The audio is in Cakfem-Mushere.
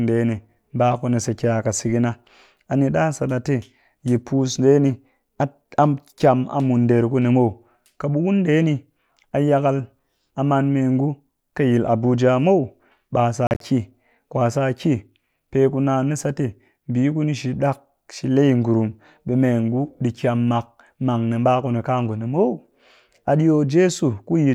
ndee ni ba ku ni sa ki a ƙɨ sigi na a ni ɗa te yi puus ndee ni a kyam a mun nder kuni muw, ƙɨ ɓukun ndee ni a yakal a man mee ngu ƙɨ yil abuja muw ɓa saki, ku a sa a ki, pe ku naan sat te mbii ku ni shi ɗak shi lee yi ngurum ɓe mee ngu ɗik yam mak mang ni mba kuni muw. A ɗiyo jeso ku yit